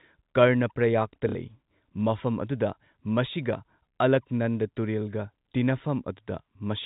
ꯀꯔꯅꯄ꯭ꯔꯌꯥꯒꯇ ꯂꯩ ꯃꯐꯝ ꯑꯗꯨꯗ ꯃꯁꯤꯒ ꯑꯂꯛꯅꯟꯗ ꯇꯨꯔꯦꯜꯒ ꯇꯤꯟꯅꯐꯝ ꯑꯗꯨꯗ ꯃꯁꯤ